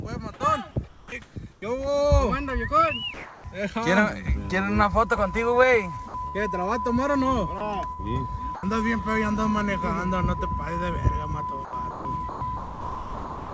pues, matón! Eh. ¿Qué hubo? viejón? Quieren, quieren una foto contigo, güey. ¿Qué? ¿Te la vas a tomar o no? Sí. Andas bien pero y andas manejando, no te pares de verga, matón, vato.